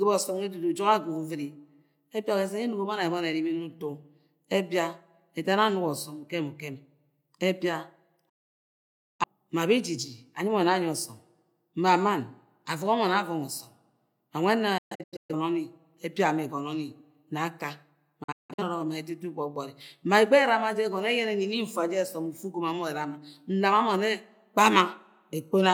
ugɨbo oson nye ujoga ga uvuvuri ẹbia ẹda na anuk ga ọsọm ukẹ mu kem ebia ba ji ji-anyi mọ nẹ anyi ọsọm ma mann avọngọ nẹ avọngọ ọsọm wang nwe ẹna ẹbia ẹgọnọ ni ẹbia am ẹgọnọ ni na aka maga ẹmẹn ọrọk ani ma edudu gbọgbọri ma ẹgbẹ ẹrama jẹ ẹgọnọ eyeni ni-ntu ajẹ ọsọm ufu ugom am urama nrama mo nẹ kpo ana ekponi